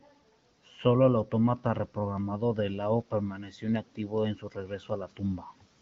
Sólo el autómata reprogramado de Lao permaneció inactivo en su regreso a la tumba.